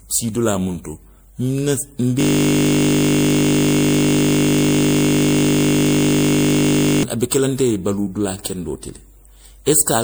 siidulaa muŋ to. nna, nbe a be ke la nte ye baluu dulaa kendoo ti le. Esiko a